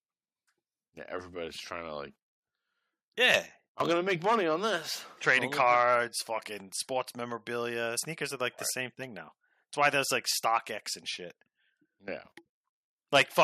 Yeah, everybody's trying to like. Yeah. I'm gonna make money on this. Trading oh, cards, fucking sports memorabilia, sneakers are like right. the same thing now. That's why there's like StockX and shit. Yeah. Like